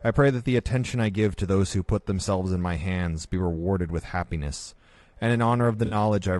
I pray that the attention I give to those who put themselves in my hands be rewarded with happiness. And in honor of the knowledge I have